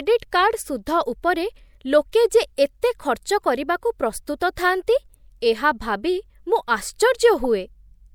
Credit card ସୁଧ ଉପରେ ଲୋକେ ଯେ ଏତେ ଖର୍ଚ୍ଚ କରିବାକୁ ପ୍ରସ୍ତୁତ ଥାଆନ୍ତି, ଏହା ଭାବି ମୁଁ ଆଶ୍ଚର୍ଯ୍ୟ ହୁଏ।